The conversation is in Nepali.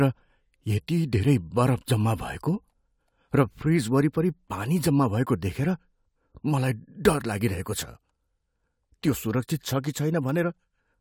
यति धेरै बरफ जम्मा भएको र फ्रिज वरिपरि पानी जम्मा भएको देखेर मलाई डर लागिहेको छ, त्यो सुरक्षित छ कि छैन भनेर म